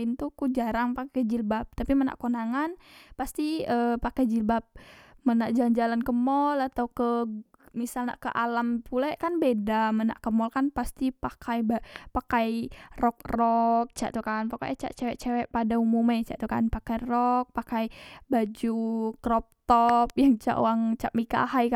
tu ku jarang pakai jilbab tapi men nak kondangan pasti e pakai jilbab men nak jalan jalan ke mall atau ke misal nak ke alam pulek kan beda men nak ke mall kan pasti pakai ba pakai rok rok cak itu kan pokok e cewek cewek pada umum e cak tu kan pakai rok pakai baju crop top yang cak wang cak mikak ahay